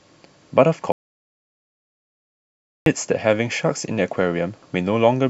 but of course admits that having sharks in the aquarium may no longer